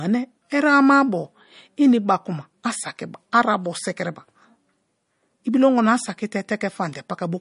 ane erebo ama-abo ane ba-a kuma a sakiba a abwo sikiriba ibica-ongono a siki te teke fama te pakabo